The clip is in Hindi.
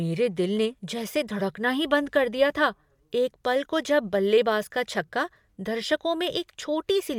मेरे दिल ने जैसे धड़कना ही बंद कर दिया था एक पल को जब बल्लेबाज का छक्का दर्शकों में एक छोटी सी